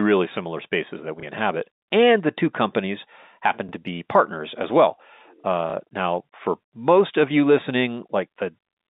really similar spaces that we inhabit. And the two companies happen to be partners as well. Uh, now, for most of you listening, like the